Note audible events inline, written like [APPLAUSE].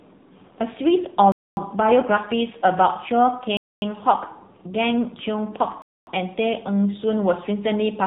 [NOISE] a series of biographies about Chia Keng Hock Gan Thiam Poke and Tay Eng Soon was recently